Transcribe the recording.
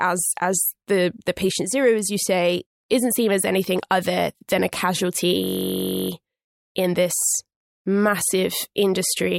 as as the the patient zero, as you say, isn't seen as anything other than a casualty in this massive industry